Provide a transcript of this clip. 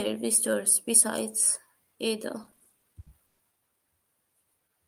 visitors besides Ada.